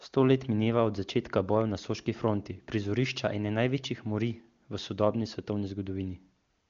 Sto let mineva od začetka bojev na soški fronti, prizorišča ene največjih morij v sodobni svetovni zgodovini.